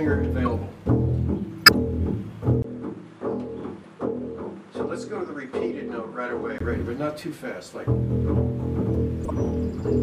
finger available. So let's go to the repeated note right away, right, but not too fast, like. So